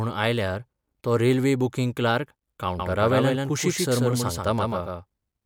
म्हूण आयल्यार तो रेल्वे बुकिंग क्लार्क कावंटरावेल्यान कुशीक सर म्हूण सांगता म्हाका.